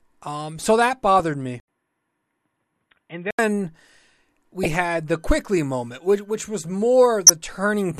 Um, so that bothered me. And then we had the Quickley moment, which which was more the turning